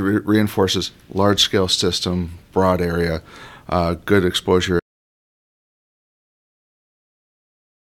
re- reinforces large scale system, broad area, uh, good exposure,